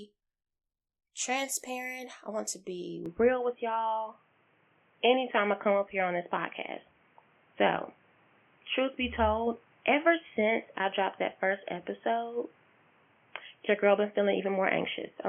transparent. I want to be real with y'all anytime I come up here on this podcast. So, truth be told, ever since I dropped that first episode, your girl been feeling even more anxious, all